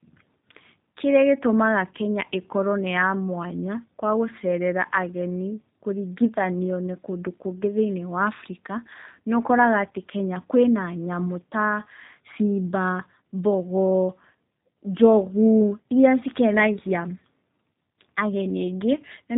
Kĩrĩa gĩtũmaga Kenya ĩkorwo nĩ ya mwanya kwa gũceerera ageni kũringithanio na kũndũ kũngĩ thĩinĩ wa Africa. Nĩ ũkoraga atĩ Kenya kwĩna nyamũ ta simba, mbogo, njogu, irĩa cikenagia ageni aingĩ. Na